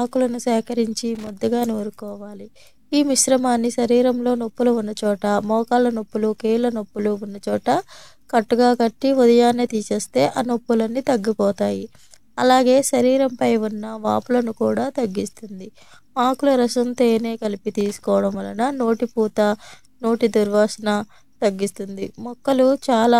ఆకులను సేకరించి ముద్దగా నూరుకోవాలి ఈ మిశ్రమాన్ని శరీరంలో నొప్పులు ఉన్న చోట మోకాళ్ళ నొప్పులు కీళ్ళ నొప్పులు ఉన్న చోట కట్టుగా కట్టి ఉదయాన్నే తీసేస్తే ఆ నొప్పులన్నీ తగ్గిపోతాయి అలాగే శరీరంపై ఉన్న వాపులను కూడా తగ్గిస్తుంది ఆకుల రసం తేనె కలిపి తీసుకోవడం వలన నోటి పూత నోటి దుర్వాసన తగ్గిస్తుంది మొక్కలు చాలా